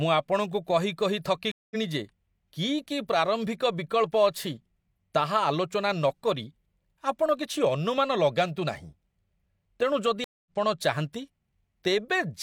ମୁଁ ଆପଣଙ୍କୁ କହି କହି ଥକି ଗଲିଣି ଯେ କି କି ପ୍ରାରମ୍ଭିକ ବିକଳ୍ପ ଅଛି ତାହା ଆଲୋଚନା ନକରି ଆପଣ କିଛି ଅନୁମାନ ଲଗାନ୍ତୁ ନାହିଁ, ତେଣୁ ଯଦି ଆପଣ ଚାହାନ୍ତି, ତେବେ